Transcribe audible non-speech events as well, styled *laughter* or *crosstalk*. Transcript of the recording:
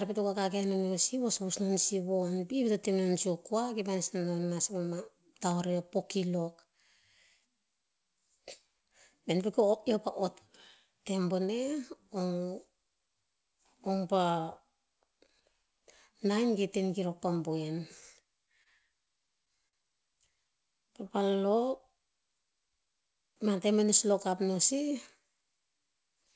peo to vakakau naneo sih vosvos nonsi von pih to temenon sih o kua, kipa nes nonon sih pa ma taurev four kilok. *noise* en pa ot tem boneh ong- ong pa nine ge ten kilok pa boen. Keo pa lock, ma tem eo no sih lock up no sih